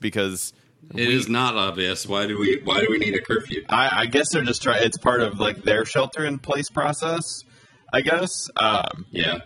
because it we, is not obvious. Why do we? Why do we need a curfew? I, I guess they're just trying. It's part of like their shelter in place process. I guess. Um, yeah.